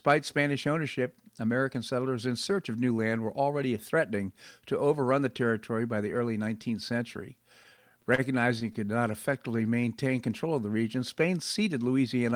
Despite Spanish ownership, American settlers in search of new land were already threatening to overrun the territory by the early 19th century. Recognizing he could not effectively maintain control of the region, Spain ceded Louisiana